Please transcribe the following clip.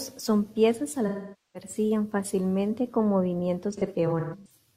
son piezas a las persiguen fácilmente con movimientos de peones.